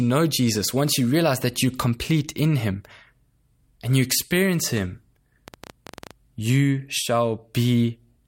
know Jesus, once you realize that you're complete in him and you experience him, you shall be